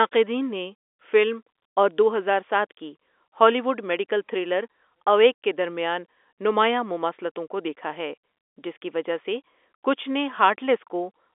ناقدین نے فلم اور دو ہزار ساتھ کی Hollywood medical thriller Awake کے درمیان نمایاں مماثلتوں کو دیکھا ہے، جس کی وجہ سے کچھ نے ہارٹ لیس کو